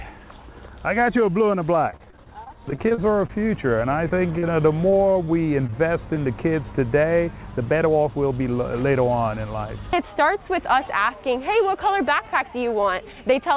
I got you a blue and a black. The kids are our future, and I think you know the more we invest in the kids today, the better off we'll be later on in life. It starts with us asking, "Hey, what color backpack do you want?" They tell